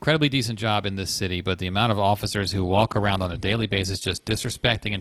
Incredibly decent job in this city, but the amount of officers who walk around on a daily basis just disrespecting and